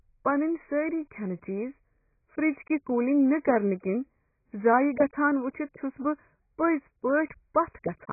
پنٕنۍ سٲری کھینہٕ چیز فرج كہِ كوٗلِنگ نہٕ كرنہٕ كِنۍ ضایع گژھان وٕچھِتھ چھُس بہٕ پٔزۍ پٲٹھۍ پتھ گژھان۔